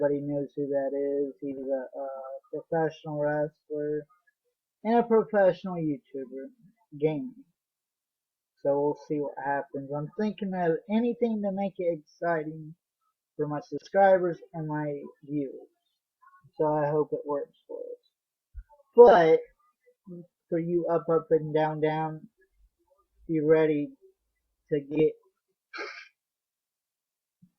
knows who that is, he's a, a professional wrestler and a professional YouTuber. Gamer. So we'll see what happens. I'm thinking of anything to make it exciting for my subscribers and my viewers. So I hope it works for us. But for you up, up, and down, down, be ready to get